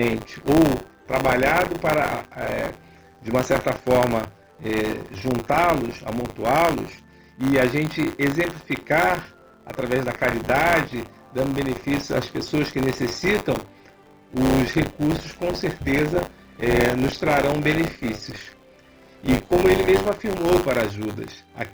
ou trabalhado para, é, de uma certa forma, é, juntá-los, amontoá-los e a gente exemplificar através da caridade, dando benefícios às pessoas que necessitam, os recursos com certeza é, nos trarão benefícios. E como ele mesmo afirmou para Judas,